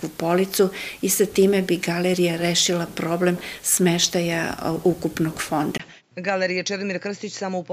policu i sa time bi galerija rešila problem smeštaja ukupnog fonda. Galerija Čedomir Krstić samo u